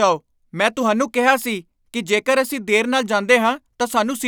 ਜਾਓ! ਮੈਂ ਤੁਹਾਨੂੰ ਕਿਹਾ ਸੀ ਕਿ ਜੇਕਰ ਅਸੀਂ ਦੇਰ ਨਾਲ ਜਾਂਦੇ ਹਾਂ ਤਾਂ ਸਾਨੂੰ